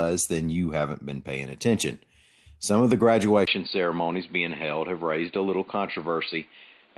buzz, then you haven't been paying attention. Some of the graduation ceremonies being held have raised a little controversy, and a lot